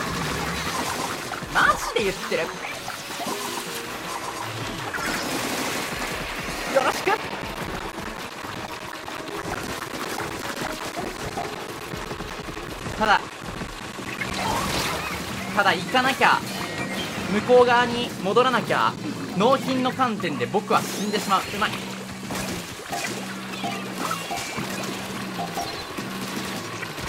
マジで言ってるただただ行かなきゃ向こう側に戻らなきゃ納品の観点で僕は死んでしまううまい